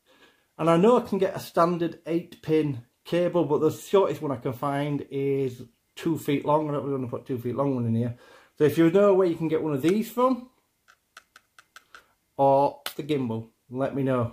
and I know I can get a standard 8 pin cable, but the shortest one I can find is 2 feet long. I don't want to put 2 feet long one in here. So if you know where you can get one of these from, or the gimbal, let me know